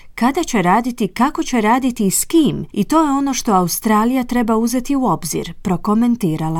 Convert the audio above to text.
kada će raditi, kako će raditi i s kim. I to je ono što Australija treba uzeti u obzir, prokomentirala